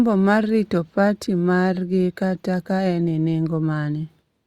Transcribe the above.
mar rito parti margi kata ka en e nengo mane,